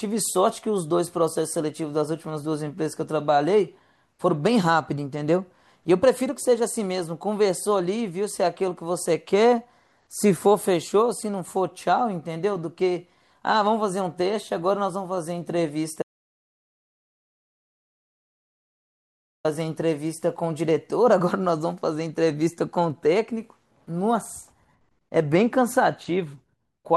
tive sorte que os dois processos seletivos das últimas duas empresas que eu trabalhei foram bem rápido, entendeu? E eu prefiro que seja assim mesmo. Conversou ali, viu se é aquilo que você quer, se for, fechou, se não for, tchau, entendeu? Do que, ah, vamos fazer um teste, agora nós vamos fazer entrevista fazer entrevista com o diretor, agora nós vamos fazer entrevista com o técnico. Nossa. É bem cansativo.